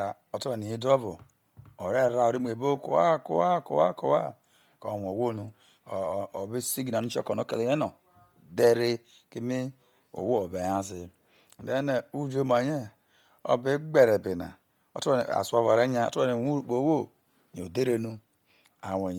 va ote wane yo edi ovo ore ra ore muo ebi kuwa kuwa kuwa ko orue ogburo no ove signal oni kioko no okele ye no dhe re ogwo jo be nyaze then udi oma ye obe gbere ebe na aso ovo ore nya ote nwane rue urun kpe ogwo yo odhere no a rue